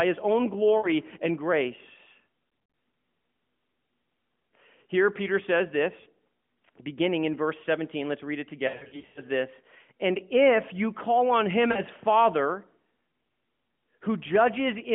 his own glory and grace? Here, Peter says this beginning in verse 17, let's read it together. He says this And if you call on him as Father, who judges